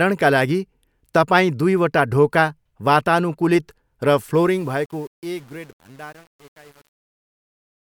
लागि, तपाईँ दुईवटा ढोका, वातानुकूलित, र फ्लोरिङ भएको 'ए ग्रेड' भण्डारण एकाइहरू खोजी गर्न